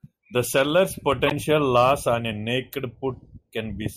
The seller's potential loss on a naked put can be